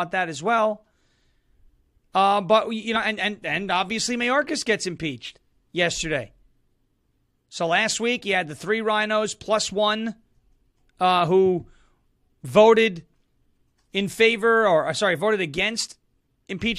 about that as well. Uh, but you know, and and and obviously Mayorkas gets impeached yesterday. So last week you had the three RINOs plus one, uh, who voted in favor, or uh, sorry, voted against impeaching